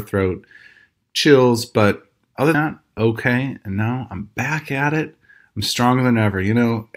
throat, chills, but other that, okay. And now I'm back at it. I'm stronger than ever. You know,